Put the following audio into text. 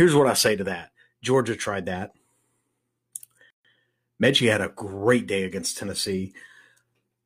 Here's what I say to that: Georgia tried that. Metchie had a great day against Tennessee.